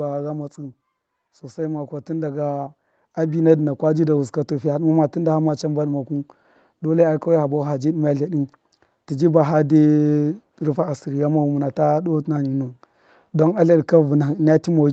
ghamatsṫ sosai ma kuwa tundaga abi na dṫna ka busṫ kanṫ fiya dṫma ma tunda hama hṫmba dṫma ku dole ai kawai ha bahu fabi dṫma tladṫ tṫ jib a hade rṫfa asiri ghama fu doo tinami nuwṫn don a tladṫ ka vṫnadhṫ ṫna ti moyi